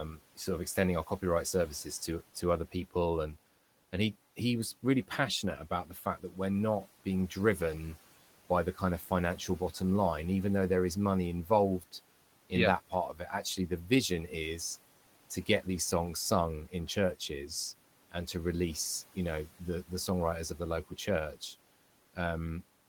um, sort of extending our copyright services to to other people and and he he was really passionate about the fact that we're not being driven by the kind of financial bottom line, even though there is money involved in yeah. that part of it. Actually, the vision is to get these songs sung in churches and to release, you know, the the songwriters of the local church um,